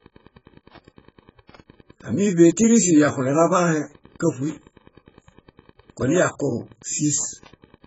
ámiḃetirisi yaxule naḃãhe káṗuy koniyakuru sís,